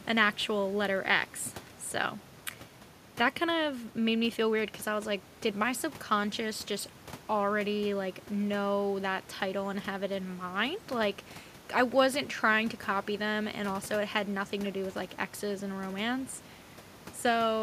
an actual letter X. So that kind of made me feel weird because I was like, did my subconscious just already like know that title and have it in mind? Like, I wasn't trying to copy them, and also it had nothing to do with like exes and romance. So,